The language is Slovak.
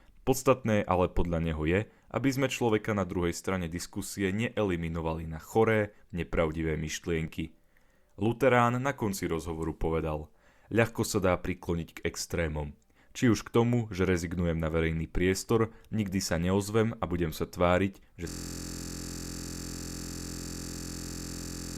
Podstatné ale podľa neho je, aby sme človeka na druhej strane diskusie neeliminovali na choré, nepravdivé myšlienky. Luterán na konci rozhovoru povedal Ľahko sa dá prikloniť k extrémom. Či už k tomu, že rezignujem na verejný priestor, nikdy sa neozvem a budem sa tváriť, že